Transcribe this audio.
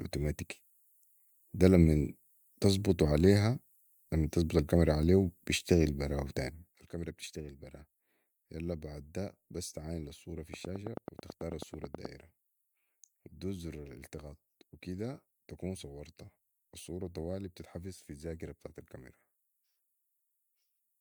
الاتومتك ده لمن تظبتو عليهو الكميرا بتشتغل براها تاني يلا بعده بس تعاين لي الصوره في الشاشه وتختارالصوره الدايره وتدوس زر الالتقاط وكده تكون صورتا والصوره طوالي بتتحفظ في ذاكره الكميرا